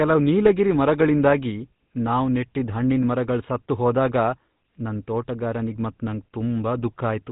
ಕೆಲವ್ ನೀಲಗಿರಿ ಮರಗಳಿಂದಾಗಿ ನಾವ್ ನೆಟ್ಟಿದ್ ಹಣ್ಣಿನ್ ಮರಗಳ್ ಸತ್ತುಹೋದಾಗ ನನ್ ತೋಟಗಾರನಿಗ್ ಮತ್ ನಂಗ್ ತುಂಬಾ ದುಃಖ ಆಯ್ತು.